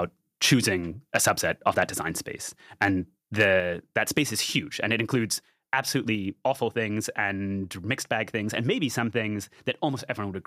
choosing a subset of that design space? And the that space is huge and it includes absolutely awful things and mixed bag things and maybe some things that almost everyone would